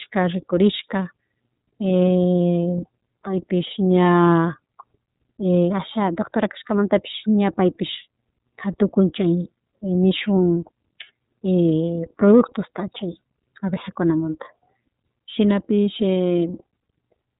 rikurishka paypish ña asha doctora kashkamantapish ña paypish katuk chay nishun productosta chay avejamunta chinapish